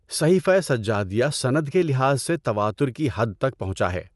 صحیفہ سجادیہ سند کے لحاظ سے تواتر کی حد تک پہنچا ہے۔